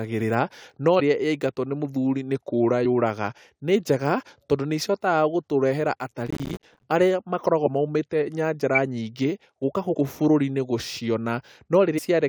no rĩrĩa yaingatwo nĩ mũthuri nĩ kũra yũraga. Nĩ njega tondũ nĩ icokaga gũtũrehera atalii arĩa makoragwo moumĩte nyanjara nyingĩ gũka gũkũ bũrũri-inĩ gũciona. No rĩrĩa